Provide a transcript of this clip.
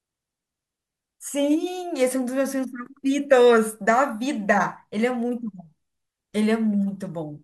Sim, esse é um dos meus filmes favoritos da vida. Ele é muito, ele é muito bom.